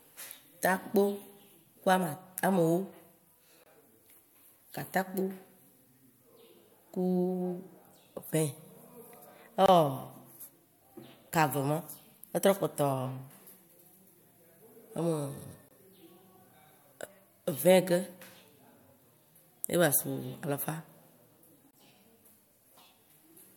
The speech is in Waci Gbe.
ekatatpo ku amewo, katakpo ku vingt ewɔ kave ye ma, etrɔ kpɔtɔ vingt ke, ye ba su alafa